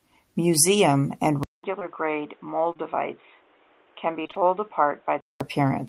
Museum and regular grade moldavites can be told apart by their appearance.